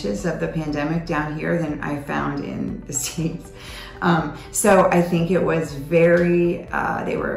of the pandemic down here than I found in the States. Um, so I think it was very, uh, they were,